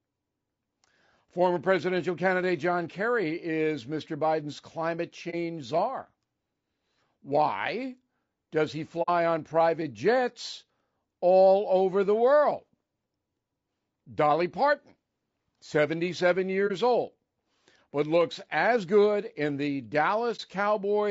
Former presidential candidate John Kerry is Mr. Biden's climate change czar. Why does he fly on private jets all over the world? Dolly Parton, 77 years old, but looks as good in the Dallas Cowboy